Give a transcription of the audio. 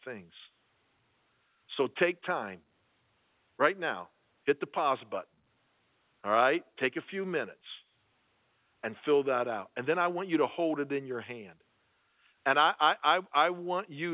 things. So take time right now, hit the pause button, all right? Take a few minutes and fill that out. And then I want you to hold it in your hand and I, I, I want you